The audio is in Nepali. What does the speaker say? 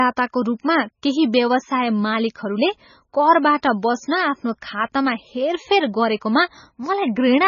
करदाताको रूपमा, केही व्यवसाय मालिकहरूले करबाट बच्न आफ्नो खातामा हेरफेर गरेकोमा मलाई घृणा